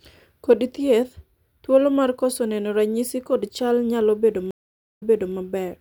kod thieth, thuolo mar koso neno ranyisi kod chal nyalo bedo maber